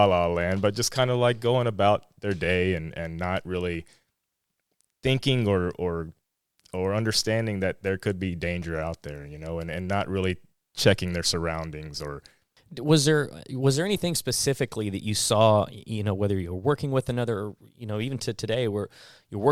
la land, but just kind of like going about their day and and not really thinking or or or understanding that there could be danger out there, you know, and and not really checking their surroundings or was there was there anything specifically that you saw you know whether you're working with another you know even to today where you're